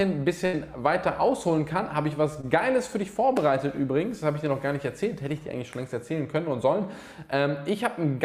ein bisschen weiter ausholen kann, habe ich was Geiles für dich vorbereitet übrigens. Das habe ich dir noch gar nicht erzählt. Hätte ich dir eigentlich schon längst erzählen können und sollen. Ähm, ich habe ein